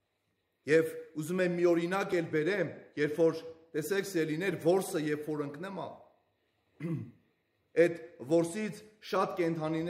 Եվ ուզում եմ մի օրինակ էլ բերեմ, երբ որ տեսեք սելիներ որսը երբ որ ընկնեմ, այդ որսից շատ կենթանիներ